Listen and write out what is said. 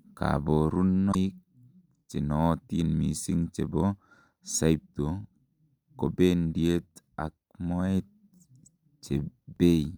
kaborunoik chenootin missing chebo crypto kobendiet ab moet chebei